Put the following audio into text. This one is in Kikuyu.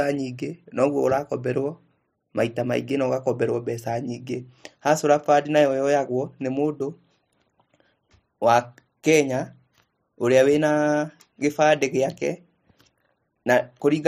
nyingĩ, noguo ũrakomberwo nyingĩ na ũgakomberwo maita maingĩ. Hustler Fund nayo yoyagwo nĩ mũndũ wa Kenya ũrĩa wĩ na kĩbandĩ gĩake kũringana